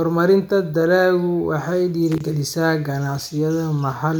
Horumarinta dalaggu waxay dhiirigelisaa ganacsiyada maxalliga